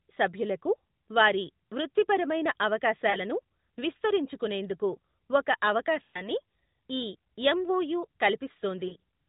సభ్యులకు వారి వృత్తిపరమైన అవకాశాలను విస్తరించుకొనేందుకు ఒక అవకాశాన్ని ఈ ఎమ్ఒయు కల్పిస్తుంది.